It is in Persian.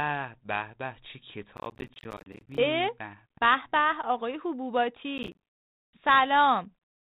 به به به چه کتاب جالبی به به آقای حبوباتی سلام